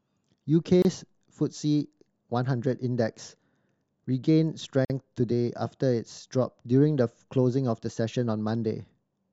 U K's Footsie one hundred Index regained strength today after its drop during the closing of the session on Monday